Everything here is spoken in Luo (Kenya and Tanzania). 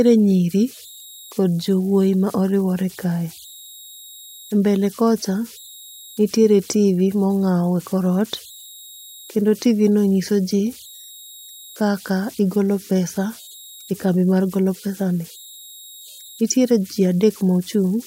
nyiri kod jowuoyi ma oriwore kae. E mbele kocha, nitiere tv mong'aw e kor ot kendo tv no nyiso ji kaka igolo pesa e kambi mar golo pesani. Nitiere ji adek mochung'